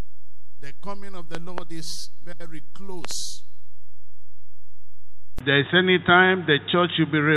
The coming of the Lord is very close. If there is any time, the church should be